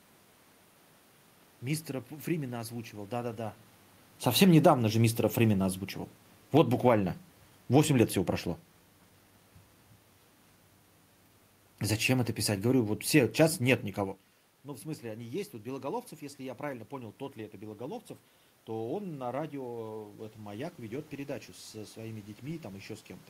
Мистера Фримена озвучивал, да-да-да. Совсем недавно же мистера Фримена озвучивал. Вот буквально. 8 лет всего прошло. Зачем это писать? Говорю, вот все, сейчас нет никого. Ну, в смысле, они есть. Вот Белоголовцев, если я правильно понял, тот ли это Белоголовцев, то он на радио, это «Маяк», ведет передачу со своими детьми, там еще с кем-то.